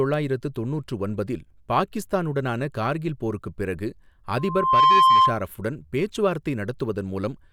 தொள்ளாயிரத்து தொண்ணுற்று ஒன்பதில் பாகிஸ்தானுடனான கார்கில் போருக்குப் பிறகு, அதிபர் பர்வேஸ் முஷாரஃபுடன் பேச்சுவார்த்தை நடத்துவதன் மூலம்